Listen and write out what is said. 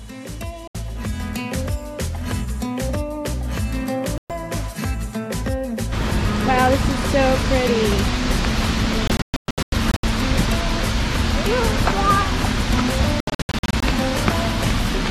Wow, this is so pretty.